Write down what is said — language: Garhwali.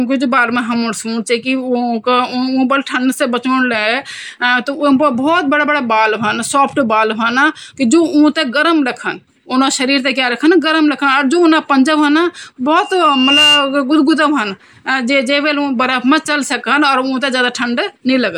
की श्रेणी मा रखे